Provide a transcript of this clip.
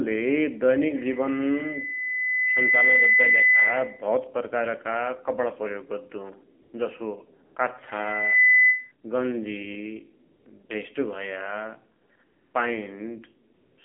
दैनिक जीवन संचालन गद्दाकी लेखा भौत प्रकारका कपडा प्रयोग गद्दु, जसो काच्छा, गन्जी, भेष्ट भया, पाइन्ट,